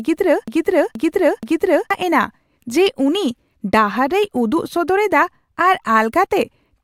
ᱮᱱᱟ ᱡᱮ ᱩᱱᱤ ᱰᱟᱦᱟᱨ ᱨᱮᱭ ᱩᱫᱩᱜ ᱥᱚᱫᱚᱨ ᱮᱫᱟ ᱟᱨ ᱟᱞᱜᱟᱛᱮ